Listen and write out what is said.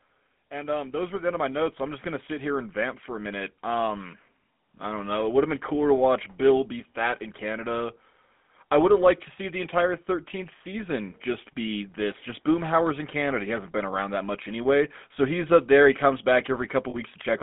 And um, those were the end of my notes. So I'm just gonna sit here and vamp for a minute. Um, I don't know. It would have been cooler to watch Bill be fat in Canada. I would have liked to see the entire 13th season just be this, just Boomhauer's in Canada. He hasn't been around that much anyway. So he's up there. He comes back every couple weeks to check